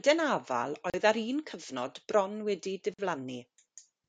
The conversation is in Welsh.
coeden afal oedd ar un cyfnod bron wedi diflannu.